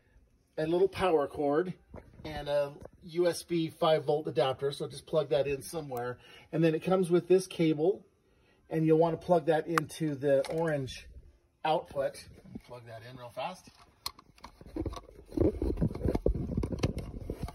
a little power cord and a USB 5 volt adapter. So just plug that in somewhere. And then it comes with this cable and you'll want to plug that into the orange output. Plug that in real fast.